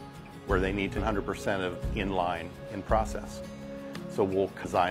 where they need 100% of in line in process. So we'll design